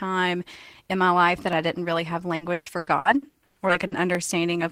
time in my life that I didn't really have language for God or like an understanding of